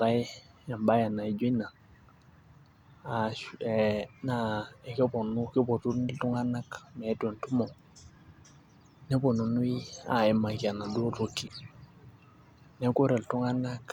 embae naijo ina. naa kepuonu, kipotuni iltunganak meetu entumo, neuonunui aimaki enaduo toki. neeku ore iltunganak